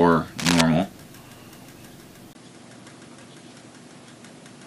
or normal.